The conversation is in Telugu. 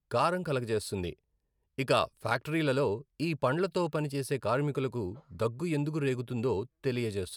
కారం కలుగజేస్తుంది, ఇక ఫ్యాక్టరీలలో ఈ పండ్లతో పనిచేసే కార్మికులకు దగ్గు ఎందుకు రేగుతుందో తెలియజేస్తుంది.